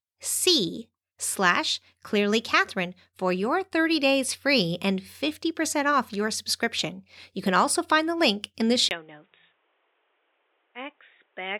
C slash clearly Catherine for your 30 days free and 50% off your subscription. You can also find the link in the show notes.